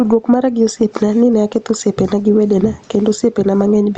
Tudruok mara gi osiepnia, ni e aketho osiepenia gi wedenia, kenido osiepenia manig'eniy